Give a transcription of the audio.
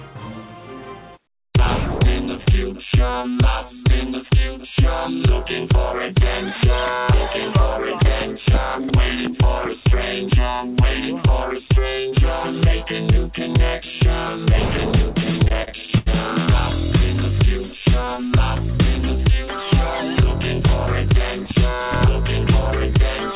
in the future, lost in the future, looking for adventure, looking for adventure, waiting for a stranger, waiting for a stranger to make a new connection, to make a new connection. Lost in the future, lost in the future looking for adventure.